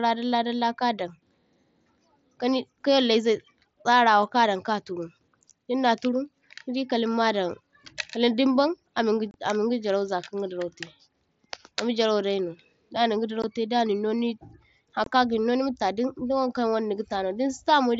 dalla dalla ka daŋ kani ka yallaizai tsarawa ka daŋ ka turu, dinna turu nidi kilin ma daŋ kali din baŋ amin gi ammiŋ gi jarau za kin ga dirau te, zama jirauwo daino, da nin ga dirau te da’a nin no ni hankaŋ agin no ni ma ta di wankan wanno niga ta no dinsi tamo